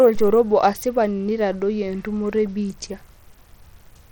olchore obo asipani neitadoyio entumoto e biitia